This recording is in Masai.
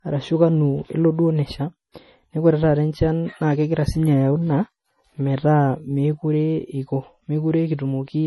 arashu kanu elo duo nesha neeku ore taata enchan naa kegira sininye ayau ina metaa mekure eiko mekure kitumoki